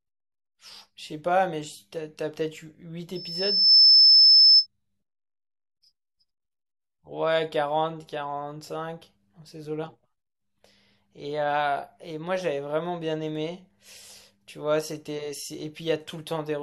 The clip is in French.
Je sais pas, mais je- t'as, t'as peut-être 8 épisodes? Ouais, 40 45, dans ces eaux Et, euh, et moi, j'avais vraiment bien aimé. Tu vois, c'était. c'est- Et puis, il y a tout le temps des